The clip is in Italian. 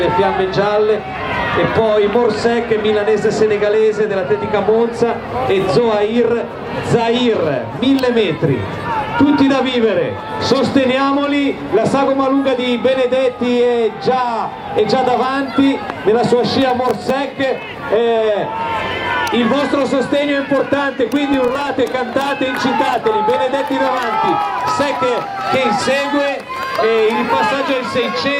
Fiamme Gialle, e poi Morsec, milanese senegalese dell'Atletica Monza e Zoair Zair Tahir, 1000 metri, tutti da vivere, sosteniamoli, la sagoma lunga di Benedetti è già, è già davanti nella sua scia Morsec, eh, il vostro sostegno è importante, quindi urlate, cantate, incitateli, Benedetti davanti, Sec che insegue, eh, il passaggio è il 600,